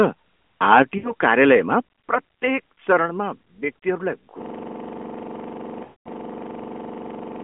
त आरटिओ कार्यालयमा प्रत्येक चरणमा व्यक्तिहरूलाई